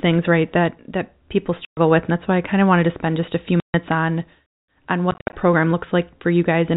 things, right? That that people struggle with, and that's why I kind of wanted to spend just a few minutes on on what that program looks like for you guys and